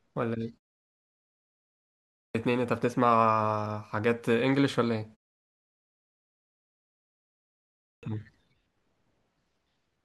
ولا ايه الاتنين انت بتسمع حاجات انجليش ولا ايه مثلا